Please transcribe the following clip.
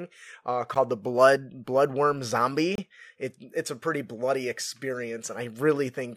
uh, called the Blood Bloodworm Zombie. It it's a pretty bloody experience, and I really think